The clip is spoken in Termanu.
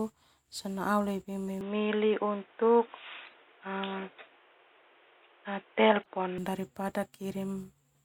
sona au lebih memilih untuk telpon daripada kirim